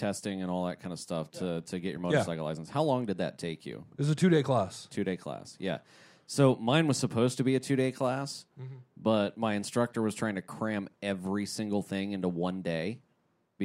testing and all that kind of stuff to, to get your motorcycle license, how long did that take you? It was a two day class. Two day class, yeah. So mine was supposed to be a two day class, mm-hmm. but my instructor was trying to cram every single thing into one day